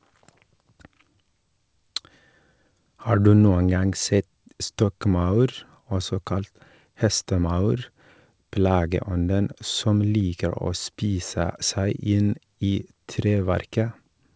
Har du noen gang sett stokkmaur, også kalt hestemaur, plageånden som liker å spise seg inn i treverket?